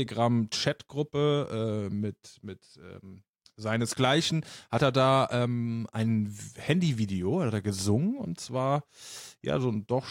Telegram-Chat-Gruppe äh, mit, mit ähm, seinesgleichen, hat er da ähm, ein Handyvideo, hat er gesungen und zwar ja so doch